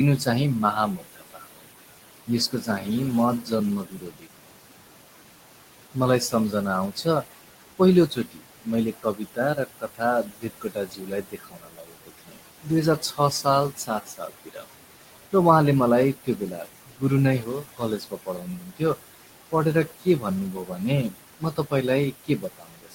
दिनु चाहिँ महामूर्खता हो यसको चाहिँ म जन्मविरोधी हुँ मलाई सम्झना आउँछ पहिलोचोटि मैले कविता र कथा देवकोटाज्यूलाई देखाउन लगेको थिएँ दुई हजार छ साल सात सालतिर र उहाँले मलाई त्यो बेला गुरु नै हो कलेजमा पढाउनुहुन्थ्यो पढेर के भन्नुभयो भने म तपाईँलाई के बताउँ यसमा